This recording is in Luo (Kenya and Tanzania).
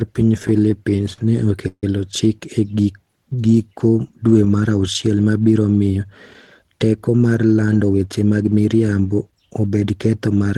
piny Philippines ne okelo chik e giko dwe mar auchiel mabiro miyo "teko mar lando weche mag miriambo" obed ketho mar